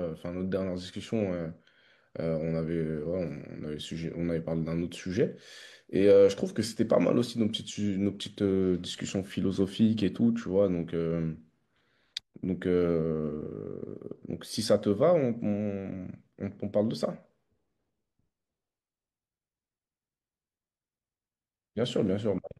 euh, enfin notre dernière discussion, euh, euh, on avait, euh, voilà, on avait sujet, on avait parlé d'un autre sujet, et euh, je trouve que c'était pas mal aussi nos petites, su- nos petites euh, discussions philosophiques et tout, tu vois, donc, euh, donc, euh, donc si ça te va, on, on, on on parle de ça. Bien sûr, bien sûr. Bah,